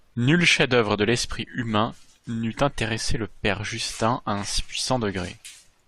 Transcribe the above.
Nul chef-d'oeuvre de l'esprit humain n'eût intéressé le père Justin à un si puissant degré.